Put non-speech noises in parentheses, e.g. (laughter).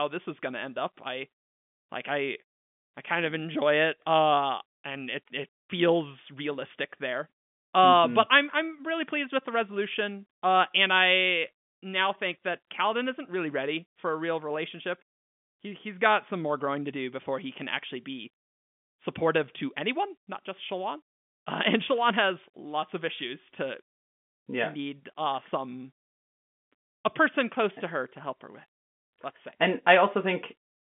this is gonna end up. I like I I kind of enjoy it. Uh, and it it feels realistic there. Uh, mm-hmm. but I'm I'm really pleased with the resolution. Uh, and I now think that Kaladin isn't really ready for a real relationship. He he's got some more growing to do before he can actually be supportive to anyone, not just Shallan. Uh, and (laughs) Shallan has lots of issues to yeah. need uh, some a person close to her to help her with. Let's say. And I also think